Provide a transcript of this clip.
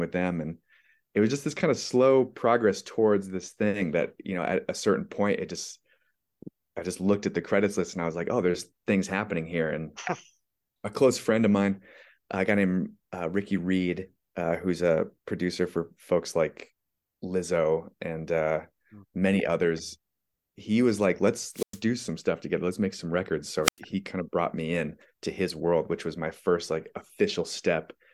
with them and it was just this kind of slow progress towards this thing that you know at a certain point it just i just looked at the credits list and i was like oh there's things happening here and a close friend of mine a guy named uh, ricky reed uh, who's a producer for folks like lizzo and uh, mm-hmm. many others he was like let's do some stuff together let's make some records so he kind of brought me in to his world which was my first like official step